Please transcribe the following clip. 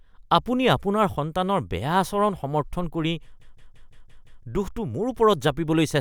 আপুনি আপোনাৰ সন্তানৰ বেয়া আচৰণ সমৰ্থন কৰি দোষটো মোৰ ওপৰত জাপিবলৈ